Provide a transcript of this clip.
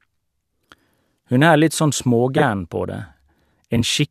Hun er litt sånn smågæren på det, en